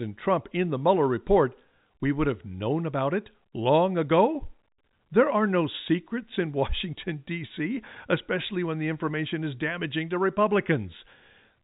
Trump in the Mueller report, we would have known about it long ago? There are no secrets in Washington, D.C., especially when the information is damaging to Republicans.